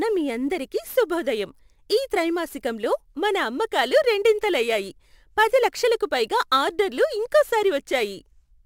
అందరికీ శుభోదయం. ఈ త్రైమాసికంలో మన అమ్మకాలు రెండింతలు అయ్యాయి, పది లక్షలకు పైగా ఆర్డర్లు ఇంకోసారి వచ్చాయి.